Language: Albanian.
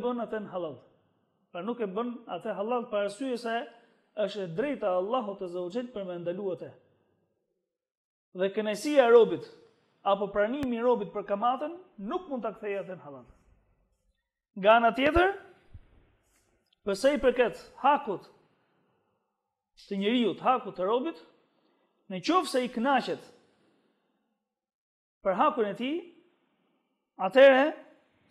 bënë atë halal. Për nuk e bënë atë halal për arsye se është e drejta Allahot e zauqet për me ndalu atë. Dhe kënesia robit, apo pranimi i robit për kamatën, nuk mund të këtheja të në halat. Nga tjetër, përse i përket hakut të njëriut, hakut të robit, në qofë se i kënaqet për hakun e ti, atëre,